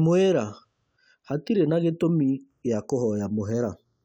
Ngĩmũĩra, hatirĩ na gĩtũmi gĩa kũhoya mũhera